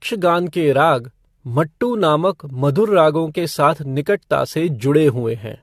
यक्षगान के राग, मट्टू नामक मधुर रागों के साथ निकटता से जुड़े हुए हैं।